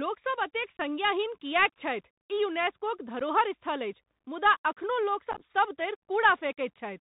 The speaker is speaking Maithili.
लोकसभ एतेक संज्ञाहीन किएक छथि? ई यूनेस्कोक धरोहर स्थल अछि मुदा एखनो लोकसभ सभतरि कूड़ा फेकैत छथि।